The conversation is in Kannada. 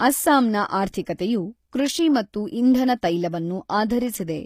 ಅಸ್ಸಾಂನ ಆರ್ಥಿಕತೆಯು ಕೃಷಿ ಮತ್ತು ಇಂಧನ ತೈಲವನ್ನು ಆಧರಿಸಿದೆ.